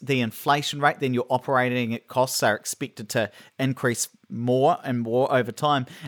the inflation rate, then your operating costs are expected to increase more and more over time.